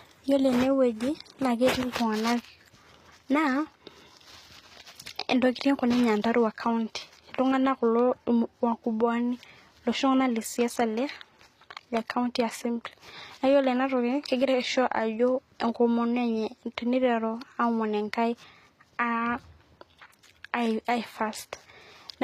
Yiolo ene weuji na keti iltunganak naa ntokitin kuna e nyandarua county, iltungana kulo wakubwani, iloshi tungana lesiasa le county assembly, na iyiolo ena toki ,kingira aisho ajo enkomono enye teniteru aomon enkai aifirst, na